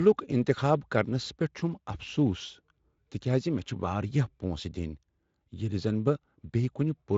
قلعُک انتخاب کرنس پیٹھ چھُم افسوس تِکیازِ مےٚ چُھ واریاہ پۄنسہٕ دِنۍ ییٚلہِ زن بہٕ بیٚیہ کُنہ